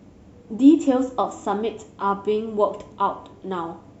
details of summit are being worked out now